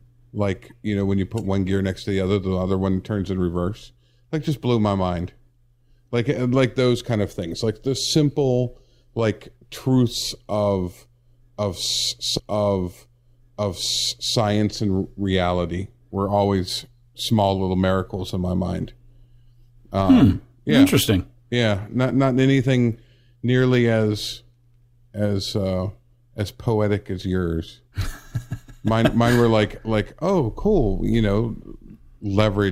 like you know when you put one gear next to the other, the other one turns in reverse. Like just blew my mind. Like like those kind of things. Like the simple like truths of of science and reality were always small little miracles in my mind. Um, hmm. yeah. Interesting. Yeah, not not anything nearly as as uh, as poetic as yours. mine mine were like like oh cool you know leverage